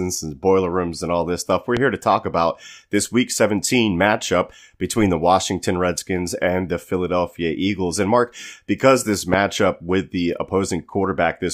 and boiler rooms and all this stuff. We're here to talk about this week 17 matchup between the Washington Redskins and the Philadelphia Eagles. And Mark, because this matchup with the opposing quarterback this